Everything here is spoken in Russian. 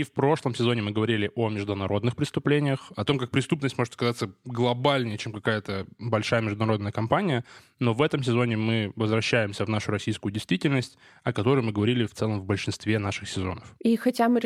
в прошлом сезоне мы говорили о международных преступлениях, о том, как преступность может оказаться глобальнее, чем какая-то большая международная компания. Но в этом сезоне мы возвращаемся в нашу российскую действительность, о которой мы говорили в целом в большинстве наших сезонов. И хотя мы